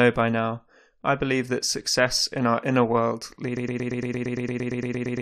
know by now, I believe that success in our inner world leads world.